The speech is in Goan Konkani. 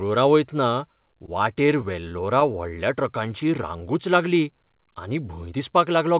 बेंगळूरा वयतना वाटेर वेल्लोरा व्हडल्या ट्रकांची रांगूच लागली आनी भंय दिसपाक लागलो